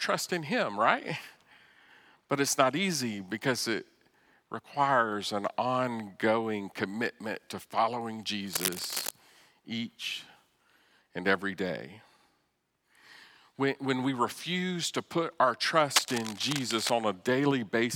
trust in Him, right? But it's not easy because it requires an ongoing commitment to following Jesus each and every day when, when we refuse to put our trust in Jesus on a daily basis,